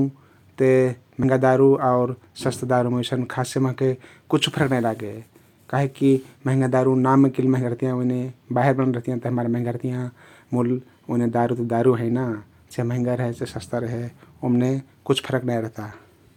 ते महँगा दारु आउर सस्ता दारुम उइसन खसे महके कुछ फरक नाई लागे काहिकी महँगा दारु नाममे किल महँगा रहतियाँ । ओइने बाहिर बहिर बनल रहतियाँ तभिमारे महँगा रहतियाँ मुल ओइने दारु ते दरु हैं ना महँगा रहे चहे सस्ता रहे ओमने कुछ फरक नाई रहतियाँ ।